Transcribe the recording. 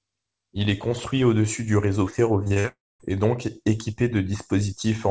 Il est construit au-dessus du réseau ferroviaire et donc équipé de dispositifs